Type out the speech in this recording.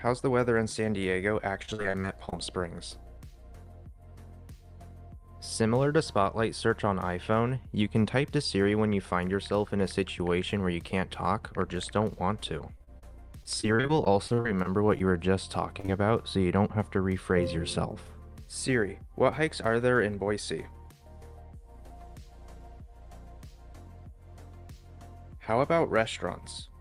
how's the weather in San Diego? Actually, I meant Palm Springs. Similar to Spotlight search on iPhone, you can type to Siri when you find yourself in a situation where you can't talk or just don't want to. Siri will also remember what you were just talking about so you don't have to rephrase yourself. Siri, what hikes are there in Boise? How about restaurants?